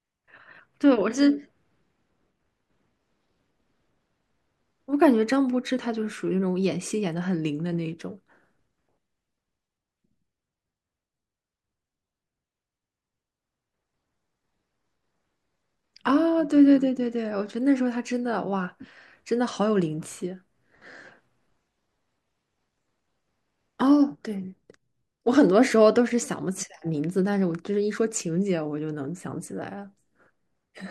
对，我是，我感觉张柏芝她就是属于那种演戏演的很灵的那种。啊，对对对对对，我觉得那时候她真的哇，真的好有灵气。哦，对我很多时候都是想不起来名字，但是我就是一说情节，我就能想起来了。